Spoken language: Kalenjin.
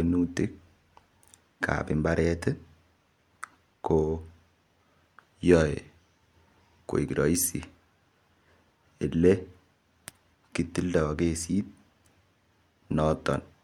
kainutik ap mbaret ko yoe koek raisi ele kitildoi kesit noton